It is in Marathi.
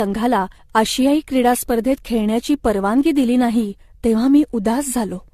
संघाला आशियाई क्रीडा स्पर्धेत खेळण्याची परवानगी दिली नाही तेव्हा मी उदास झालो.